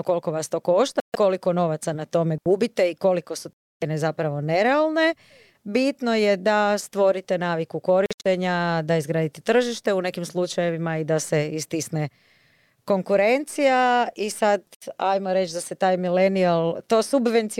koliko vas to košta koliko novaca na tome gubite i koliko su te cijene zapravo nerealne Bitno je da stvorite naviku korištenja, da izgradite tržište u nekim slučajevima i da se istisne konkurencija i sad ajmo reći da se taj milenijal, to subvencioniranje